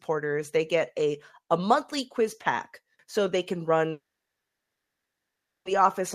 supporters they get a a monthly quiz pack, so they can run the office,